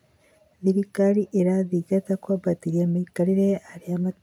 Thirikari ĩrathingata kũambatĩria mĩikarĩre ya arĩa